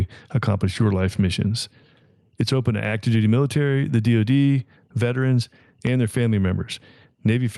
accomplish your life missions. It's open to active duty military, the DoD, veterans, and their family members. Navy